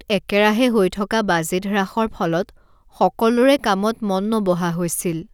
একেৰাহে হৈ থকা বাজেট হ্ৰাসৰ ফলত সকলোৰে কামত মন নবহা হৈছিল।